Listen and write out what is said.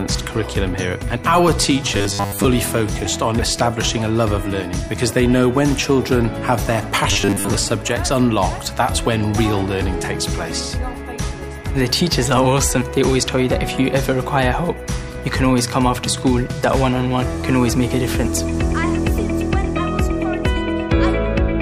balanced curriculum here, and our teachers are fully focused on establishing a love of learning because they know when children have their passion for the subjects unlocked, that's when real learning takes place. The teachers are awesome. They always tell you that if you ever require help, you can always come after school. That one-on-one can always make a difference.